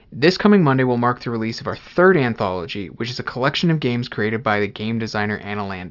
This coming Monday will mark the release of our third anthology, which is a collection of games created by the game designer Anna Landon.